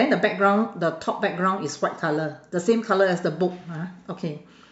then the background the top background is white colour the same colour as the book ah okay